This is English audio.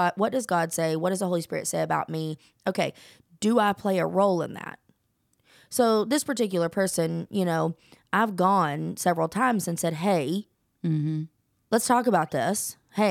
what does God say? What does the Holy Spirit say about me? Okay, do I play a role in that? So this particular person, you know, I've gone several times and said, hey, mm-hmm. let's talk about this.